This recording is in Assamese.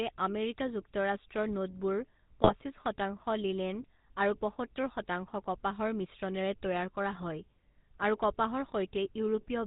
আমেৰিকা যুক্তৰাষ্ট্ৰৰ নোটবোৰ পঁচিছ শতাংশ লিনেন আৰু পঁসত্তৰ শতাংশ কপাহৰ মিশ্ৰণেৰে তৈয়াৰ কৰা হয়, আৰু কপাহৰ সৈতে ইউৰোপীয়